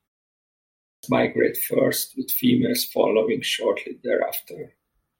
migrate first with females following shortly thereafter.